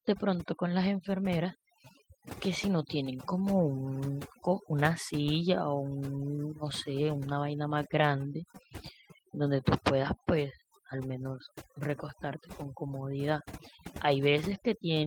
de pronto con las enfermeras que si no tienen como un, co- una silla o un, no sé, una vaina más grande, donde tú puedas, pues, al menos recostarte con comodidad? Hay veces que